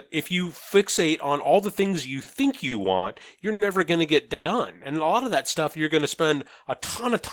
if you fixate on all the things you think you want, you're never going to get done. And a lot of that stuff you're going to spend a ton of